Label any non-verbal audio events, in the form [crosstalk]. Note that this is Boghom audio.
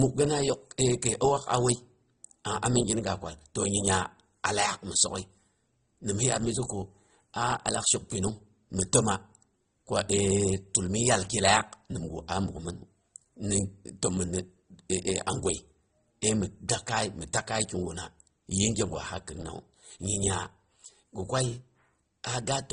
mukgina yok a kai auwakawai an ami gina ga kwal. To nyiya alak mhi sokhai nom hi yad mi jiko a alak shok pinung mhi tomma ko [hesitation] tull mi yal ki lak nimgu a mukmin ni to ɓmmin ni [hesitation] a gwai ai mi takayi ni takayi ki guna yinge gwa ha khinnawu nyiya ghi kwai a ga